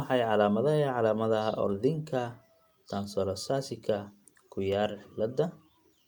maxay calaamadaha iyo calaamadaha Ornithinka translocasika kuyaar cilaad?